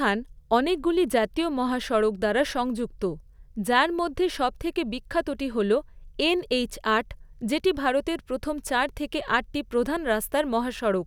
অনেকগুলি জাতীয় মহাসড়ক দ্বারা সংযুক্ত, যার মধ্যে সবথেকে বিখ্যাতটি হল এন এইচ আট, যেটি ভারতের প্রথম চার থেকে আটটি প্রধান রাস্তার মহাসড়ক।